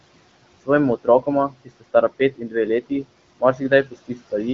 Svojima otrokoma, ki sta stara pet in dve leti, marsikdaj pusti stvari,